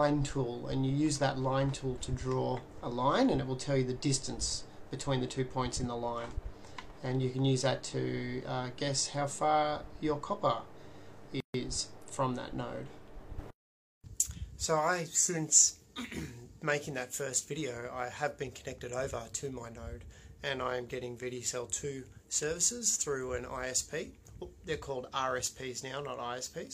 tool, and you use that line tool to draw a line, and it will tell you the distance between the two points in the line. And you can use that to uh, guess how far your copper is from that node. So I, since making that first video, I have been connected over to my node and I am getting vdsl 2 services through an ISP. Oh, they're called RSPs now, not ISPs.